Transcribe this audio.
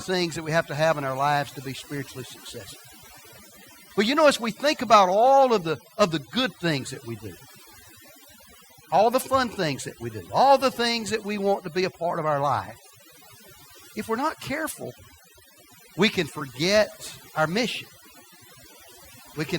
things that we have to have in our lives to be spiritually successful. But you know, as we think about all of the, of the good things that we do, all the fun things that we do, all the things that we want to be a part of our life, if we're not careful, we can forget our mission. We can